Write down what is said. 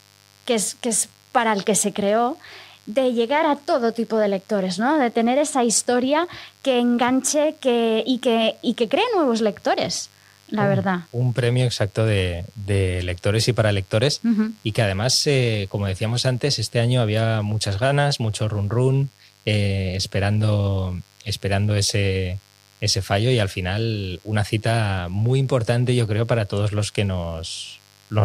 que es, que es para el que se creó, de llegar a todo tipo de lectores, ¿no? De tener esa historia que enganche y, y que cree nuevos lectores la un, verdad. Un premio exacto de, lectores y para lectores y que además, eh, como decíamos antes, este año había muchas ganas, mucho run run, eh, esperando, esperando ese, ese fallo y al final una cita muy importante yo creo para todos los que nos, los